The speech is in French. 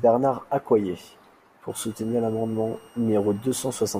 Bernard Accoyer, pour soutenir l’amendement numéro deux cent